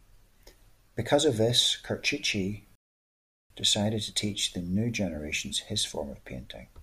Because of this, Curruchiche decided to teach the new generations his form of painting.